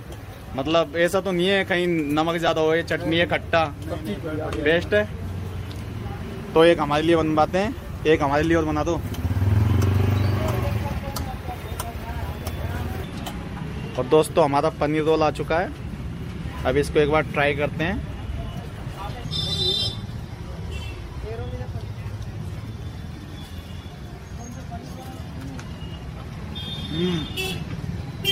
मतलब ऐसा तो नहीं है कहीं नमक ज़्यादा हो चटनी है खट्टा बेस्ट है तो एक हमारे लिए बनवाते हैं एक हमारे लिए और बना दो और दोस्तों हमारा पनीर रोल आ चुका है अब इसको एक बार ट्राई करते हैं